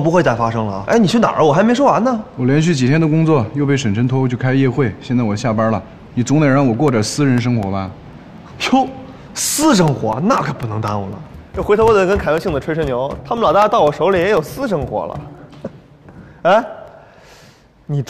不会再发生了哎，你去哪儿我还没说完呢。我连续几天的工作，又被沈晨拖回去开夜会，现在我下班了，你总得让我过点私人生活吧？哟，私生活那可不能耽误了。这回头我得跟凯文、庆子吹吹牛，他们老大到我手里也有私生活了。哎，你知